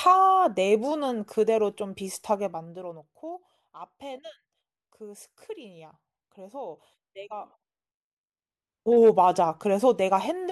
차 내부는 그대로 좀 비슷하게 만들어 놓고 앞에는 그 스크린이야. 그래서 내가 오, 맞아. 그래서 내가 핸들을